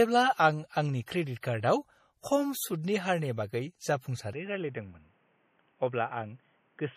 जेब्ला आं आंनि क्रेडिट कार्डआव खम सुदनि हारनि बागै जाफुंसारै रायलायदोंमोन, अब्ला आं